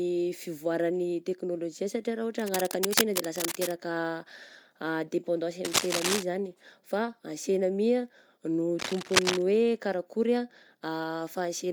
fivoaran'ny teknôlojia satria raha ohatra hanaraka an'io sena de lasa miteraka depandansy amy sena my zagny, fa ansena my ah no tompony hoe karakory ah afahansena